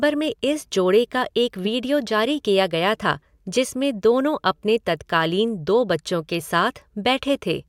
में इस जोड़े का एक वीडियो जारी किया गया था जिसमें दोनों अपने तत्कालीन दो बच्चों के साथ बैठे थे।